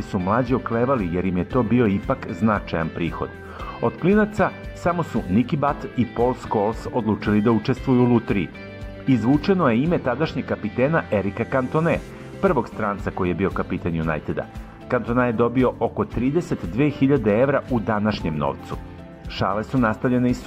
su mlađi oklevali jer im je to bio ipak značajan prihod. Od klinaca samo su Nicky Butt i Paul Scholes odlučili da učestvuju u lutriji. Izvučeno je ime tadašnjeg kapitena Erika Cantone, prvog stranca koji je bio kapitan Uniteda. Cantona je dobio oko 32.000 evra u današnjem novcu. Šale su nastavljene i